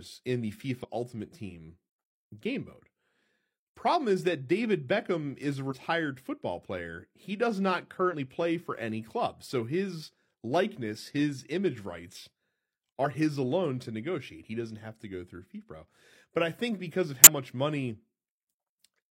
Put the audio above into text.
in the FIFA Ultimate Team game mode. Problem is that David Beckham is a retired football player. He does not currently play for any club. So his likeness, his image rights are his alone to negotiate. He doesn't have to go through FIFA. But I think because of how much money